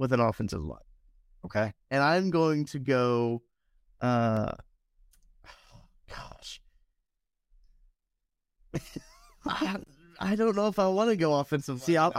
with an offensive line. Okay. And I'm going to go uh gosh. I don't know if I want to go offensive. See, I'll,